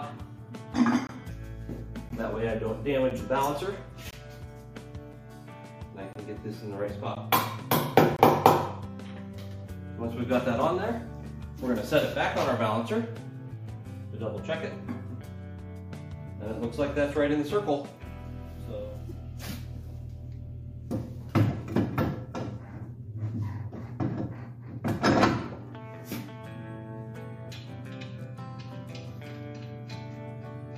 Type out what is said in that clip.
That way I don't damage the balancer. And I can get this in the right spot. Once we've got that on there, we're gonna set it back on our balancer to double check it. And it looks like that's right in the circle.